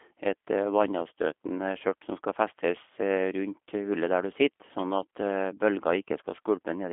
et vannavstøtende skjørt som skal festes rundt hullet der du sitter sånn at bølger ikke skal skvulpe nedi